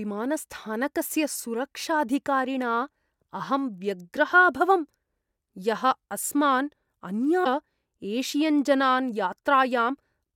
विमानस्थानकस्य सुरक्षाधिकारिणा अहं व्यग्रः अभवम्, यः अस्मान्, अन्यांश्च एशियन्जनान् यात्रायां